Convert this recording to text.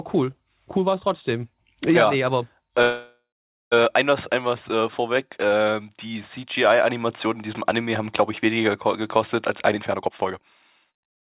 cool. Cool war es trotzdem. Ja, ja, nee, aber. Äh, ein was, ein was äh, vorweg, äh, die CGI-Animationen in diesem Anime haben, glaube ich, weniger gekostet als eine Inferno-Kopffolge.